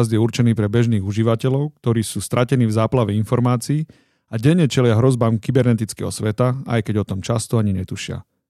je určený pre bežných užívateľov, ktorí sú stratení v záplave informácií a denne čelia hrozbám kybernetického sveta, aj keď o tom často ani netušia.